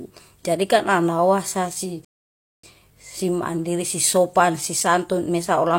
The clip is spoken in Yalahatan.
jadi kan anaoa sahsi si mandiri, si sopan si santun mesa olama